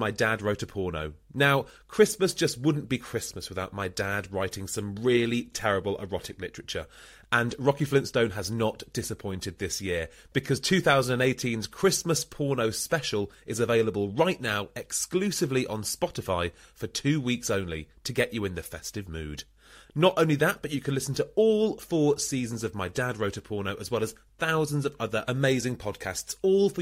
My Dad Wrote a Porno. Now, Christmas just wouldn't be Christmas without my dad writing some really terrible erotic literature. And Rocky Flintstone has not disappointed this year because 2018's Christmas Porno Special is available right now exclusively on Spotify for two weeks only to get you in the festive mood. Not only that, but you can listen to all four seasons of My Dad Wrote a Porno, as well as thousands of other amazing podcasts, all for